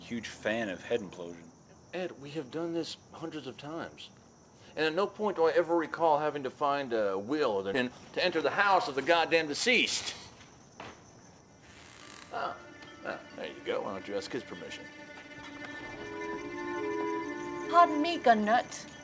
huge fan of head implosion. Ed, we have done this hundreds of times and at no point do I ever recall having to find a will or their permission to enter the house of the goddamn deceased. Ah, ah there you go. Why don't you ask his permission? Pardon me, Gunnut.